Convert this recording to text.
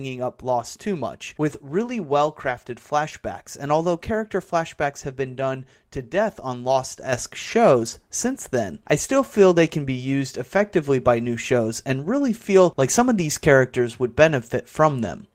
bringing up Lost too much, with really well crafted flashbacks. And although character flashbacks have been done to death on Lost esque shows since then, I still feel they can be used effectively by new shows and really feel like some of these characters would benefit from them. The